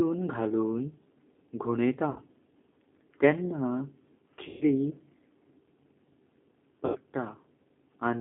घालून घुनेता तेन्ना खिली पाता।